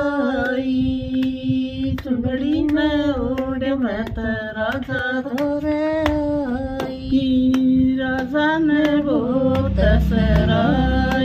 आई चुनरी न ओड मैं राजा दोरे आई zan bota sarai